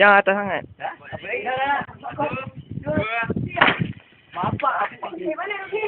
Yang atas sangat. Ha? Baik dah lah. Satu. Dua. Bapak. Eh, mana lagi?